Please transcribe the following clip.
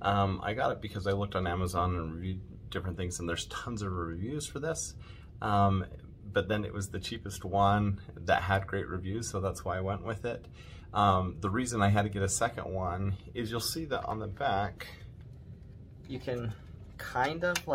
Um, I got it because I looked on Amazon and reviewed different things and there's tons of reviews for this. Um, but then it was the cheapest one that had great reviews, so that's why I went with it. Um, the reason I had to get a second one is you'll see that on the back, you can kind of